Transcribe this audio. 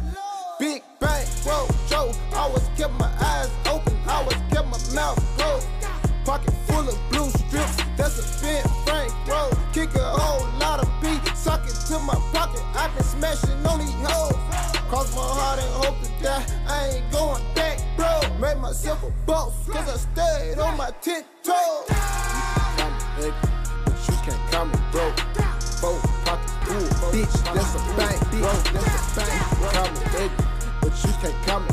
Big bank, bro. Joe. Always kept my eyes open, always kept my mouth closed. Pocket full of blue strips, that's a bent Frank bro. Kick a whole lot of beat, suck it to my pocket. i been smashing on these hoes. Cross my heart and hope to die. I ain't going back, bro. Made myself a boss, cause I stayed on my tiptoes. bitch, that's a bank bro. You can call me ugly, but you can't call me